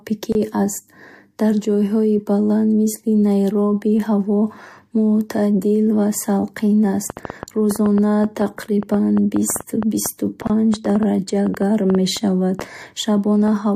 тропикӣ аст. Дар ҷойҳои баланд, мисли Найробӣ, ҳаво муътадил ва салқин аст, рӯзона тақрибан бист-бисту панч дараҷа гарм мешавад. Шабона ҳаво